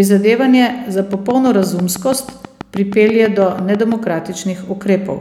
Prizadevanje za popolno razumskost pripelje do nedemokratičnih ukrepov.